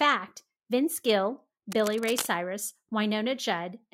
fact, Vince Gill, Billy Ray Cyrus, Wynonna Judd, and